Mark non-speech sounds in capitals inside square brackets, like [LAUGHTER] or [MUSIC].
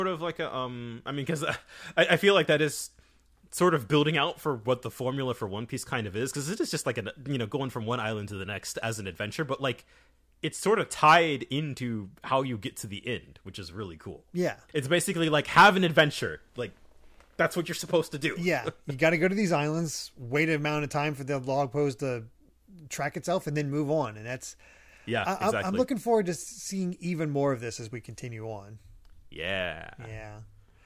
of like a um. I mean, because [LAUGHS] I, I feel like that is sort of building out for what the formula for One Piece kind of is, because it is just like a you know going from one island to the next as an adventure, but like it's sort of tied into how you get to the end, which is really cool. Yeah, it's basically like have an adventure, like that's what you're supposed to do. Yeah, you got to go to these islands, wait an amount of time for the log post to track itself and then move on. And that's yeah, I, exactly. I'm looking forward to seeing even more of this as we continue on. Yeah. Yeah.